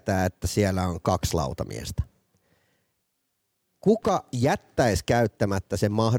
että siellä on kaksi lautamiestä. Kuka jättäisi käyttämättä sen